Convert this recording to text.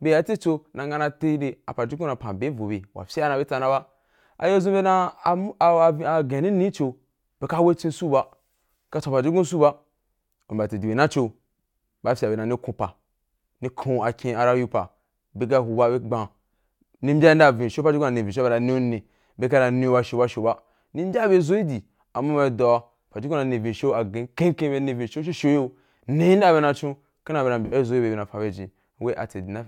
bye ka ya tse cho na nga na terie apa jukun na pan a be gi vo bye fye ra bye tsa na ba. Ayo dʒun bye na a a gen a ne ne gî cho bye ka wei tswin gi yo su ba, bye ka tswan pajukun su ba, a pa tse di wei na cho ba fya dan ne copper ni kau a na kin pa dei dei. Ku hura wei ku dan ni mbya bana re a vin sho howa bye na ne gunni be ka na ne gu sho ba sho ba nî mbya bye zo gi di, amma bye ma do a, pajukun na’i vín sho a gen ken ken byen vin sho, sho sho gi yo ne yenda bye na i cun kanda bye na yi mbya bye zo na yi fan bye jinii, wei a tsedi na